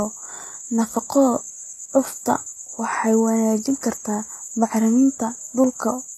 nafaqo-cufan waxay wanaajin kartaa bacrinta dhulka